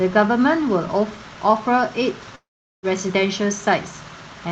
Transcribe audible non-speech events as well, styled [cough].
the government will [unintelligible] offer eight residential sites